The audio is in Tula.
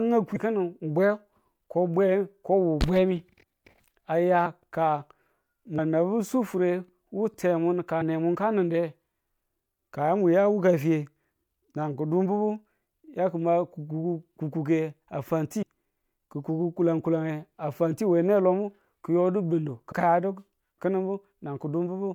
nga kuye ko ni̱n ko bwe ko bwe ko bwemi a ya ka mwa nabu sufure wu temun ka nemun kani̱nde ka ye muya wuka fiye nan ki̱bunbubu ya ki̱ ma kukuduu kukude ka fanti kukudu kulan kulange a fanti we ne lo nge ki̱yodu dulum ki̱kayadu ki̱nin bu nan ki̱bunbubu